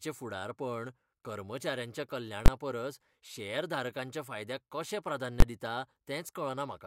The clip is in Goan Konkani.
फुडारपण कर्मचाऱ्यांच्या कल्याणापरस शेअरधारकांच्या फायद्याक कशें प्राधान्य दिता तेंच कळना म्हाका.